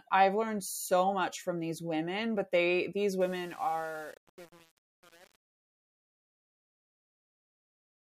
I've learned so much from these women, but they these women are give me courage. They challenge me to be better. They challenge me to be a